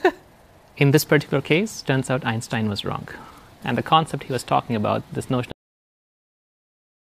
In this particular case, turns out Einstein was wrong. And the concept he was talking about, this notion